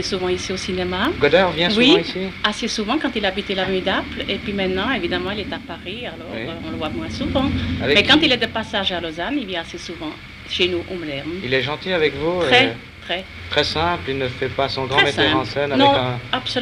souvent ici au cinéma. Godard vient souvent oui, ici assez souvent quand il habitait la rue d'Apple. Et puis maintenant, évidemment, il est à Paris, alors euh, on le voit moins souvent. Mais quand il est de passage à Lausanne, il vient assez souvent chez nous, au Il est gentil avec vous Très. Très. très. simple, il ne fait pas son grand metteur en scène avec, un, absolument